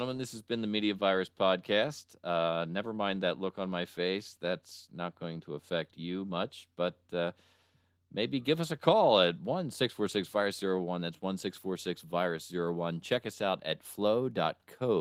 this has been the Media Virus podcast. Uh, never mind that look on my face; that's not going to affect you much. But uh, maybe give us a call at one six four six virus zero one. That's one six four six virus zero one. Check us out at flow.code